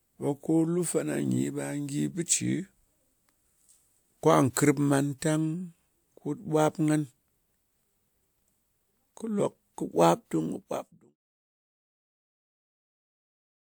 ɓe ko lu fana nyi, ɓe nga gyi bɨ ce kwa kɨrp mantang kut ɓwap ngan. Kɨ lok kɨ ɓwap dung, kɨ ɓwap dung, ɓa